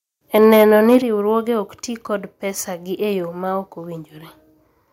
E neno ni riwruoge ok tii kod pesa gi e yoo ma ok owinjore